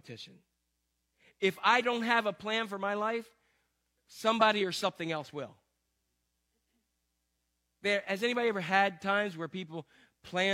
competition. If I don't have a plan for my life, somebody or something else will. There, has anybody ever had times where people plan